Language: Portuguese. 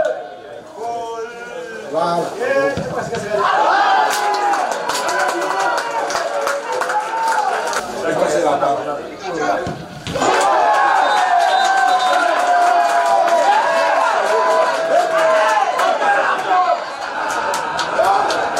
Fala. Vai ser lá, para.